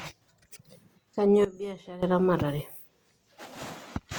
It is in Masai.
Kanyioo biashara eramatare?